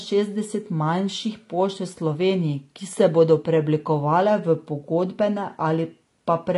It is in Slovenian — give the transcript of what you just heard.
šestdeset manjših pošt v Sloveniji, ki se bodo preoblikovale v pogodbene ali pa